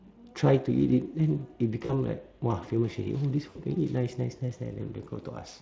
try to eat it then they become like !wah! famous already oh this can eat nice nice nice nice then they go to us